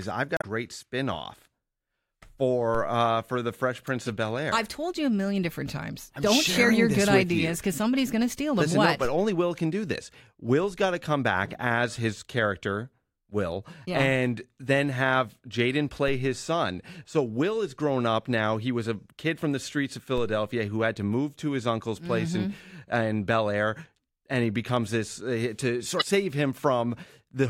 is I've got great spin-off for uh for the Fresh Prince of Bel Air. I've told you a million different times. I'm Don't share your good ideas because somebody's going to steal them. Listen, what? no, but only Will can do this. Will's got to come back as his character Will, yeah. and then have Jaden play his son. So Will is grown up now. He was a kid from the streets of Philadelphia who had to move to his uncle's place mm-hmm. in, in Bel Air, and he becomes this uh, to sort save him from the